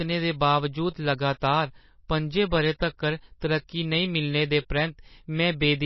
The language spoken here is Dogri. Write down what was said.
दे बावजूद लगातार पं'जें बʼरें तक्कर तरक्की नेईं मिलने दे परैंत्त में बेदिली